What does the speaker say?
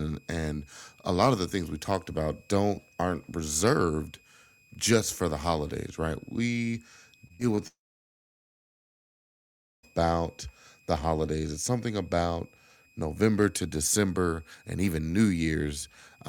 And, and a lot of the things we talked about don't aren't reserved just for the holidays, right? We deal with about the holidays. It's something about November to December and even New Year's